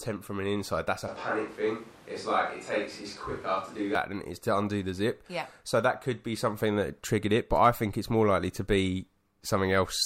tent from an inside, that's a panic thing. It's like it takes. It's quicker to do that than it is to undo the zip. Yeah. So that could be something that triggered it, but I think it's more likely to be something else